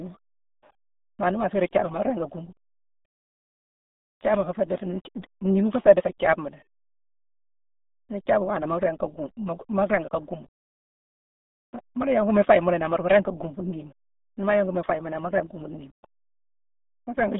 Maa ni ma féérine thiaabma, ma ringi gumbu. Thiaabma fuu féé défini-t-t-nniima nfu féé di fu thiaabma dan. Ni thiaabma waa nangh, ma ringi ka gumbu-mu-mu-ringi ka gumbu. An mu la yongu fayema nangh mburu muu ringi ka gumbu nniima. Ni mu yongu mu fayema nangh mu ringi gumbu nniima. Mu ringi